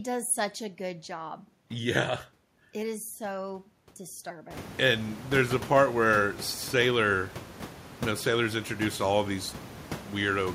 does such a good job. Yeah. It is so disturbing. And there's a part where Sailor you know, Sailor's introduced all these weirdo